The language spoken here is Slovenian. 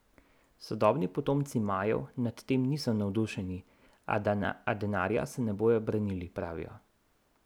Sodobni potomci Majev nad tem niso navdušeni, a denarja se ne bodo branili, pravijo.